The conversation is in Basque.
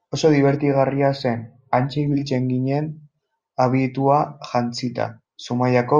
Oso dibertigarria zen, hantxe ibiltzen ginen abitua jantzita Zumaiako